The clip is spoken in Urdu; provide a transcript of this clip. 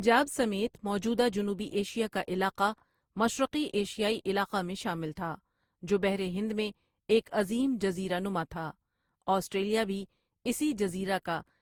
پنجاب سمیت موجودہ جنوبی ایشیا کا علاقہ مشرقی ایشیائی علاقہ میں شامل تھا جو بحر ہند میں ایک عظیم جزیرہ نما تھا آسٹریلیا بھی اسی جزیرہ کا